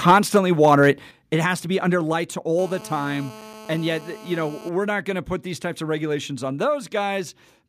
constantly water it. It has to be under lights all the time. And yet, you know, we're not going to put these types of regulations on those guys.